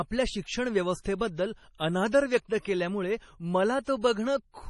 आपल्या शिक्षण व्यवस्थेबद्दल अनादर व्यक्त केल्यामुळे मला तो बघणं